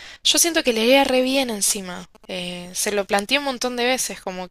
yo siento que le iría re bien encima. eh, se lo planteé un montón de veces, como